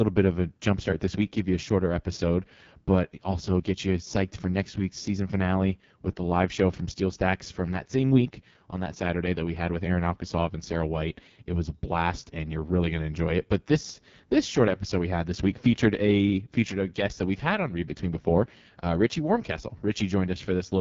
little bit of a jumpstart this week. Give you a shorter episode, but also get you psyched for next week's season finale with the live show from Steel Stacks from that same week on that Saturday that we had with Aaron Alkasov and Sarah White. It was a blast, and you're really going to enjoy it. But this this short episode we had this week featured a featured a guest that we've had on Read Between before, uh, Richie Warmkessel. Richie joined us for this